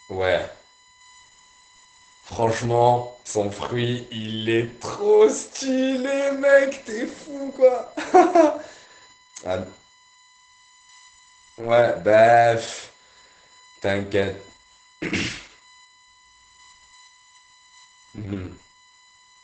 Ouais. Franchement, son fruit, il est trop stylé, mec, t'es fou, quoi. Ah, ouais, bah, pff, t'inquiète. Hmm,